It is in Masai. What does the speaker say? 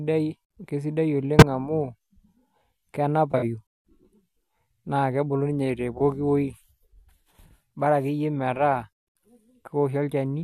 kesidai oleng' amu kenapayu naa kebulu ninye tepooki wuei bora akeyie metaa kewoshi olchani